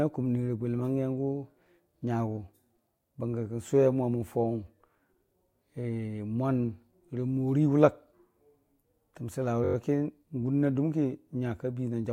kumniirə bwiləmangngi yangʊ nyagʊ bəngə kən sʊwe momən faʊ n'mwan rə morii wʊlat təmsilawʊrəki n'guna dumki n'nya kabii na n'jaʊ